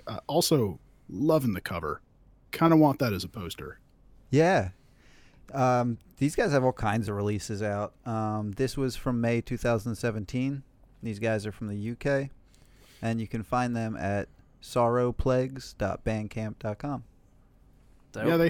Uh, also, loving the cover. Kind of want that as a poster. Yeah. Um, these guys have all kinds of releases out. Um, this was from May 2017. These guys are from the UK, and you can find them at sorrowplagues.bandcamp.com. Dope. Yeah, they